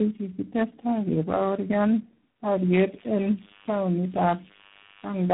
kikitestai kebaworyan baryeet en towunitab Baghdad